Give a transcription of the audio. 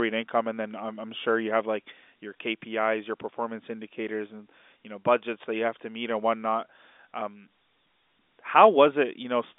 and income, and then I'm, I'm sure you have like your KPIs, your performance indicators, and you know budgets that you have to meet and whatnot. Um, how was it, you know,